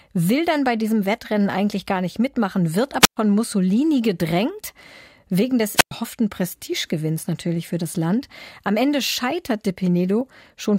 will dann bei diesem Wettrennen eigentlich gar nicht mitmachen, wird aber von Mussolini gedrängt. Wegen des erhofften Prestigegewinns natürlich für das Land. Am Ende scheitert de Pinedo schon